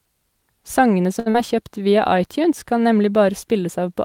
Sangene som er kjøpt via iTunes, kan nemlig bare spilles av